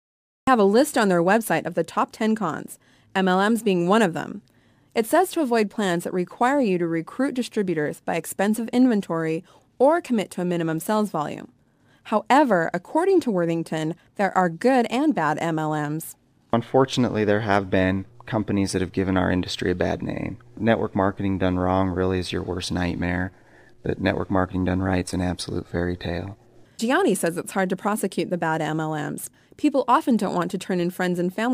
have a list on their website of the top 10 cons, MLMs being one of them. It says to avoid plans that require you to recruit distributors by expensive inventory or commit to a minimum sales volume. However, according to Worthington, there are good and bad MLMs. Unfortunately, there have been companies that have given our industry a bad name. Network marketing done wrong really is your worst nightmare, but network marketing done right is an absolute fairy tale. Giani says it's hard to prosecute the bad MLMs. People often don't want to turn in friends and family